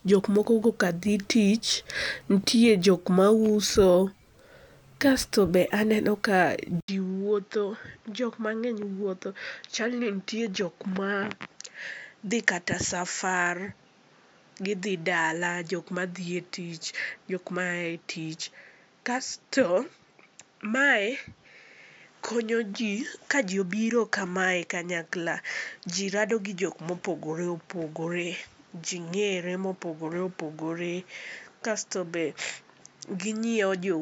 jok moko koka dhi tich, nitie jok ma uso kasto be aneno ji wuotho jok ma ng'eny wuotho chal ni nitie jok ma dhi kata safar gi dhi dala ,jok ma dhi e tich, jok ma aa e tich. Kasto mae konyo ji ka ji obiro ka ma kanyakla ji rado gi jok ma opogore opogore, ji ng'ere ma opogore opogore, kasto be gi ng'iewo jo